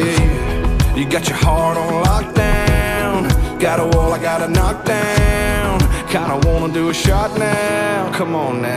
yeah. You got your heart on lockdown. Got a wall I gotta knock down. Kinda gonna do a shot now, come on now